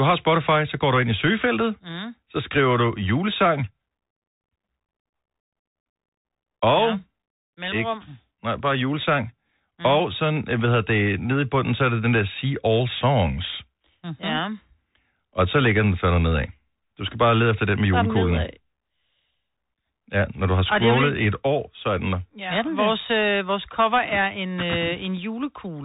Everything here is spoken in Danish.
har Spotify, så går du ind i søgefeltet, mm. så skriver du julesang, og... Ja. Mellemrum. Ikke, nej, bare julesang. Mm. Og sådan, øh, hvad hedder det, nede i bunden, så er det den der See All Songs. Mm-hmm. Ja. Og så ligger den så dernede af. Du skal bare lede efter den med julekuglen. ja, når du har scrollet lige... et år, så er den der. Ja, er den vores, øh, vores cover er en, øh, en julekugle.